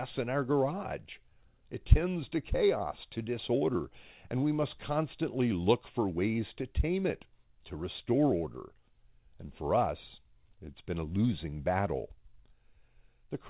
in our garage. It tends to chaos, to disorder, and we must constantly look for ways to tame it, to restore order. And for us, it's been a losing battle. The